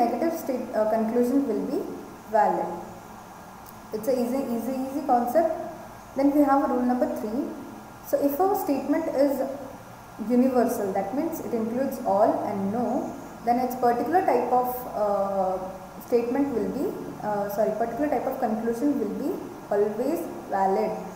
negative state, uh, conclusion will be valid. It's an easy, easy, easy concept. Then we have rule number 3. So if a statement is universal, that means it includes all and no, then its particular type of uh, statement will be, uh, sorry, particular type of conclusion will be always valid.